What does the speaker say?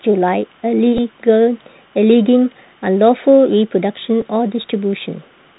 July allege alleging unlawful reproduction or distribution